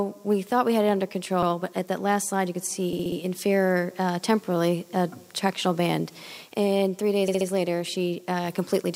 we thought we had it under control, but at that last slide, you could see inferior uh, temporally a tractional band. And three days later, she uh, completely